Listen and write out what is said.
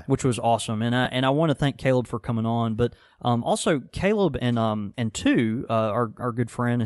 was which was awesome, and I and I want to thank Caleb for coming on. But um, also Caleb and um and two uh, our our good friend